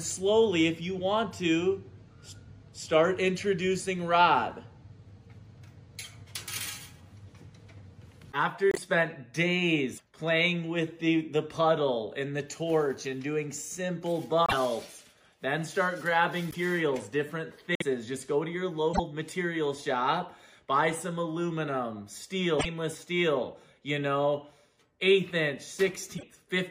slowly, if you want to, start introducing rod. After spent days playing with the, the puddle and the torch and doing simple butt welds, then start grabbing materials, different thicknesses. Just go to your local material shop, buy some aluminum, steel, stainless steel, you know, eighth inch, 16th, 50